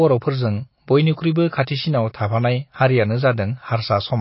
बर फोरजों बयनिख्रुइबो खाथिसिनाव थाफानाय हारिआनो जादों हार्सा